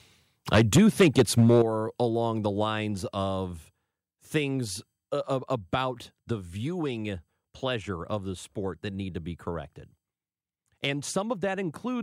I do think it's more along the lines of things uh, about the viewing pleasure of the sport that need to be corrected. And some of that includes